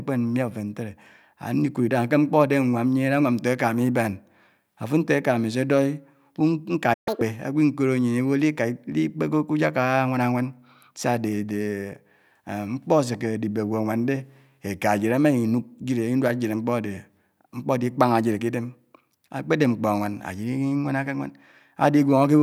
ákpè mmià ufèn ntedè ándikud idàhá m kè mkpò ádè ánwám nyièn, ánwám ntò èkà ámi ibaan áfud ntò ékà ámi sè èdói, nkágá ikpè ágwò inkorò nyièn ibó li kaa li ikpè kò k'ujàkà áwánà áwán sá ádè dè Mkpò ásèkè ádikpè ágwò áwàn dè ékà ájid ámáinuk jidè iduád, jidè mkpò ádè, mkpò ade ikpángá jidè k'idèm Ákpádè mkpò áwán ájid inwáná kè áwán ádè igwòngò ké ibó